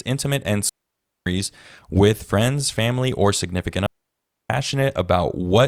intimate and memories with friends, family, or significant passionate about what